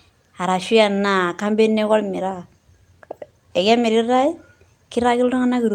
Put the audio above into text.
arashu enaa kajo neeku ormiraa ekemiritai kitaki iltung'anak